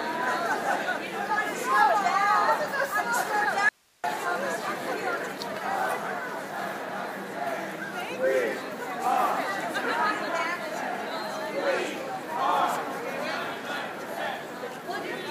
Praise